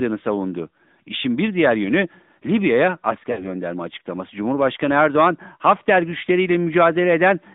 savundu. İşin bir diğer yönü Libya'ya asker gönderme açıklaması. Cumhurbaşkanı Erdoğan Hafter güçleriyle mücadele eden